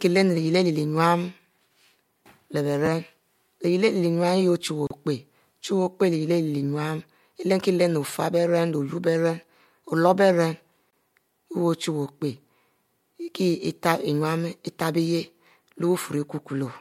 lernu iyieh leh innu leh beren iyech ari innu yah ochuwue ikpue ochuwue opie nyin innu leh ofie beren olure beren oloro beren wu ochuwue opie kie-kich innu itabie yieh leh ikukulo